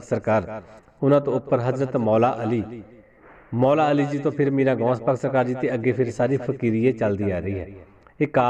ਸਰਕਾਰ ਉਹਨਾਂ ਤੋਂ ਉੱਪਰ ਹਜ਼ਰਤ ਮੌਲਾ ਅਲੀ ਮੌਲਾ ਅਲੀ ਜੀ ਤੋਂ ਫਿਰ ਮੀਰਾ ਗੌਸ ਬਖਸ਼ ਸਰਕਾਰ ਜੀ ਤੇ ਅੱਗੇ ਫਿਰ ਸਾਰੀ ਫਕੀਰੀਏ ਚੱਲਦੀ ਆ ਰਹੀ ਹੈ ਇਹ